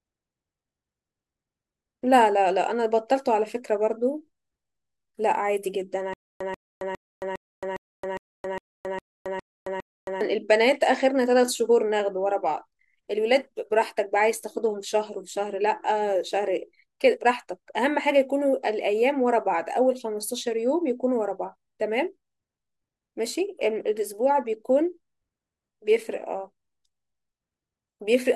لا لا لا انا بطلته على فكرة برضو لا عادي جدا البنات اخرنا ثلاث شهور ناخده ورا بعض الولاد براحتك بقى عايز تاخدهم في شهر وفي شهر لا شهر كده براحتك اهم حاجة يكونوا الايام ورا بعض اول 15 يوم يكونوا ورا بعض تمام ماشي ال- الاسبوع بيكون بيفرق اه بيفرق